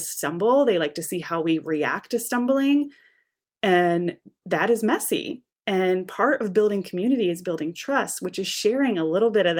stumble. They like to see how we react to stumbling. And that is messy. And part of building community is building trust, which is sharing a little bit of